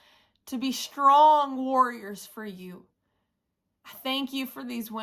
to be strong warriors for you. I thank you for these